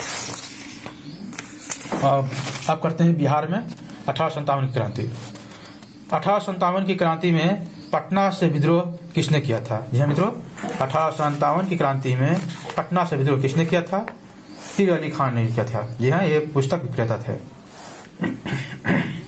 अब अब करते हैं बिहार में अठारह सौ की क्रांति अठारह की क्रांति में पटना से विद्रोह किसने किया था जी हाँ मित्रों अठारह की क्रांति में पटना से विद्रोह किसने किया था पीर अली खान ने किया था जी हाँ ये पुस्तक विक्रेता थे